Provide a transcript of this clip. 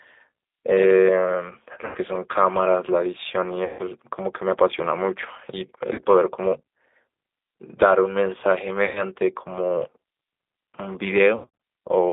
eh, lo que son cámaras, la edición y como que me apasiona mucho y el poder como dar un mensaje mediante como un video o